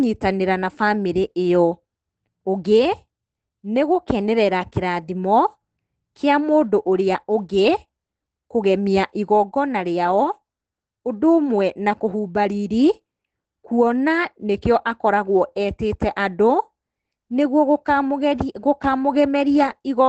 kũnyitanĩra na bamĩrĩ ĩyo. Ũngĩ, nĩgũkenerera kĩrathimo kĩa mũndũ ũrĩa ũngĩ, kũgemia igongona rĩao, ũndũ ũmwe na kũhumba riri, kuona nĩkĩo akoragwo etĩte andũ, nĩguo gũkamũgemeria